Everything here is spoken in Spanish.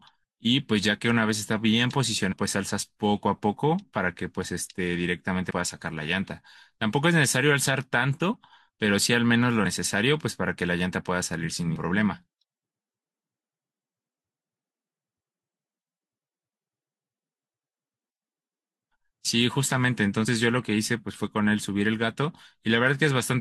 y pues ya que una vez está bien posicionado, pues alzas poco a poco para que pues este directamente puedas sacar la llanta. Tampoco es necesario alzar tanto pero sí al menos lo necesario, pues para que la llanta pueda salir sin ningún problema. Sí, justamente, entonces yo lo que hice pues fue con él subir el gato y la verdad que es bastante